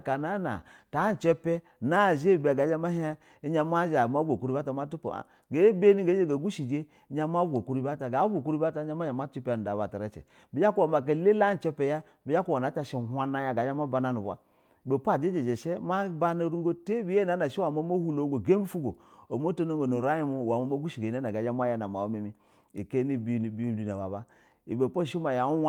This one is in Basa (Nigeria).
aka na a a ncɛpɛ na zhɛ ga zha ma hin izhɛ mazha ma bawa ukuribɛ ata na zhɛ ma jipa zha ma ncɛpɛ nuda ba tricɛ aka elele a nelɛpɛ bizha ba ku bama aka ɛlɛlɛ a cɛpɛ luhana ugamba ufu go ga zha ma bana nu ubwa ibɛpo ajiciɛ shɛ shɛ ma bana uningo tabiya ma hulo olugu ugambi ufu go matano jo nu urin mama gushɛ go iyɛ na ga zhɛ maya nu urin muu mimɛ kɛ kin nɛ bɛne ba ba ibɛ po ya wani